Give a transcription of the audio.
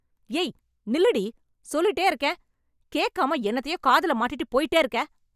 ஏய், நில்லுடி... சொல்லிட்டே இருக்கேன், கேக்காம, என்னத்தையோ காதுல மாட்டிகிட்டு போய்ட்டே இருக்கே...